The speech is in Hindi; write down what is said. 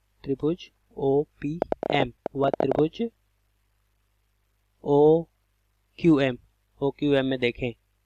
त्रिभुज ओ पी एम व त्रिभुज O Q M O Q M में देखें